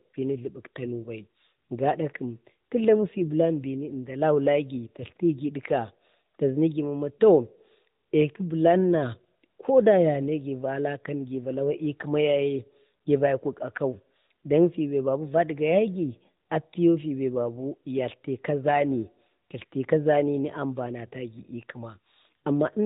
bena jləbək tanu bai. bada kəm, kəjlamu be bəlan bini əmda a laugagi datltigi idəka talhigi ma to aeki bəlanna koda yanegi va lakan, gi va law i kəma yaye gi vaikon akau, don fi babi dgayagi atiyau fi be babu yatlte kaʒani, katlti kaʒaniyi amba natagi i kəma. amma